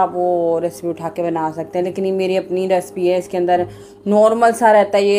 आप वो रेसिपी उठा के बना सकते हैं लेकिन ये मेरी अपनी रेसिपी है इसके अंदर नॉर्मल सा रहता है